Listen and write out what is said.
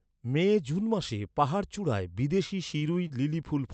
মে, June মাসে পাহাড়চূড়ায় বিদেশী শিরুই লিলি ফুল